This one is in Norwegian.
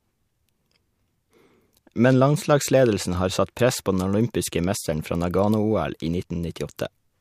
Men landslagsledelsen har satt press på den olympiske mesteren fra Nagano-OL i 1998.